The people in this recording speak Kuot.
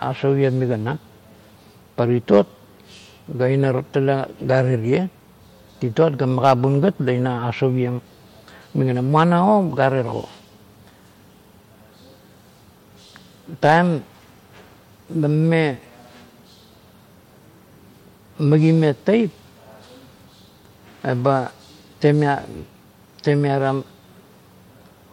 asauieng migana, par titot, ga inar talegat arerie, titot ga magabun gat la ina asauieng migana moana or gare tago, taim la mame magimeng teip, eba temia-temiara